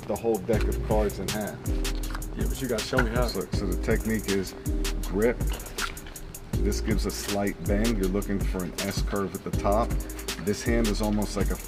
the whole deck of cards in half. Yeah, but you gotta show me how. So, so the technique is grip. This gives a slight bend. You're looking for an S curve at the top. This hand is almost like a